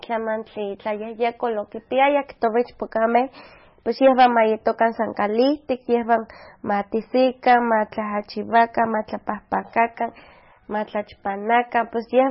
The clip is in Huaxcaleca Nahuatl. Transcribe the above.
tlamantli itlayehyekol okipiayah, kihtowa ichpokameh pues yehwan ma yetokan san kalihtik, yehwan ma tisikan, ma tlahachiwakan, ma tlapahpakakan, ma tlachpanakan, pues